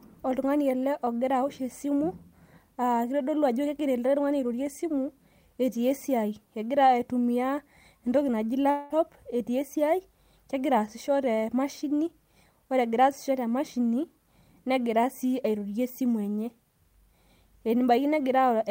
oltung'ani ele ogira aosh esimu aa kitodolu ajo kengira laitumiya laptop etii esiaai kegira asisho temashini negira sii airorie esimu ebaki neeta